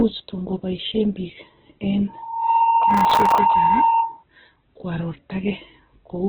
imuch tun koboisien biik en, komoswel chechang', koarortage. Kou